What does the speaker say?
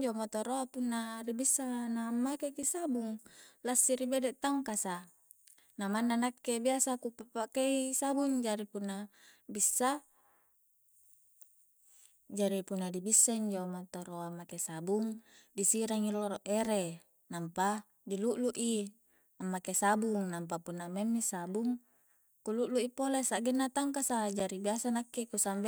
motoroa punna ri bissa na ammake ki sabung lassiri bede tangkasa na manna nakke biasa ku pa pakei sabung jari punna bissa jari punna dibissa injo motoroa make sabung disirangi loro ere nampa di lu'lui ammake sabung nampa punna maing mi sabung ku lu'lu i pole sa'genna tangkasa jari biasa nakke ku sambei